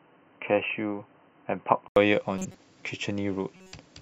Cashew and Parkroyal on Kitchener Road